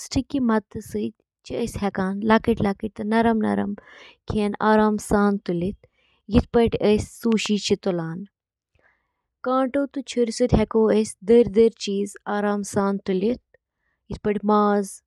جُز تہٕ تِم کِتھ کٔنۍ چھِ اِکہٕ وٹہٕ کٲم کران تِمَن منٛز چھِ drive train, crank set, bottom bracket, brakes, wheel تہٕ ٹائر